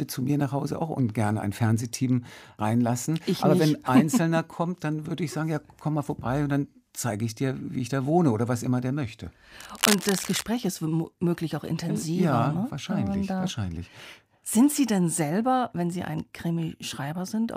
zu mir nach Hause auch ungern ein Fernsehteam reinlassen. Ich Aber nicht. wenn Einzelner kommt, dann würde ich sagen, ja, komm mal vorbei und dann zeige ich dir, wie ich da wohne oder was immer der möchte. Und das Gespräch ist womöglich auch intensiver. Ja, ne? wahrscheinlich, wahrscheinlich. Sind Sie denn selber, wenn Sie ein Krimi-Schreiber sind,